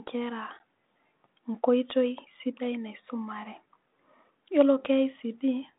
nkera nkoitoi sidai naisimumare, yiolo kicd